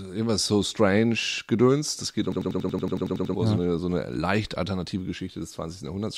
äh, irgendwas so strange gedönst. Das geht ums wo ja. er so eine, so eine leicht alternative Geschichte des 20. Jahrhunderts